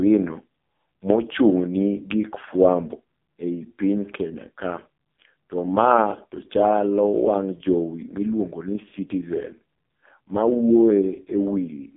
owino mochung'ne gik fuambo ei piny Kenya ka. To ma tochalo wang' jowi miluongoni Citizen, mawuoye e wi